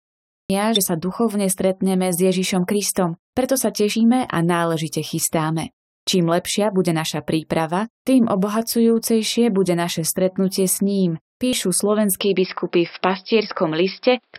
očakávania, že sa duchovne stretneme s Ježišom Kristom, preto sa tešíme a náležite chystáme. Čím lepšia bude naša príprava, tým obohacujúcejšie bude naše stretnutie s ním, píšu slovenskí biskupy v pastierskom liste,